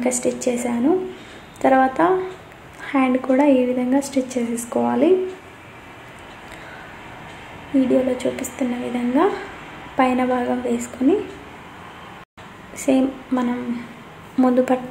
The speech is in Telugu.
ఇంకా స్టిచ్ చేశాను తర్వాత హ్యాండ్ కూడా ఈ విధంగా స్టిచ్ చేసేసుకోవాలి వీడియోలో చూపిస్తున్న విధంగా పైన భాగం వేసుకొని సేమ్ మనం ముందు పట్టి